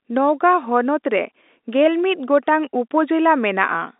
ᱱᱚᱣᱜᱟ ᱦᱚᱱᱚᱛ ᱨᱮᱜᱮᱞᱢᱤᱛ ᱜᱚᱴᱟᱝ ᱩᱯᱚᱡᱮᱞᱟ ᱢᱮᱱᱟᱜ ᱟ᱾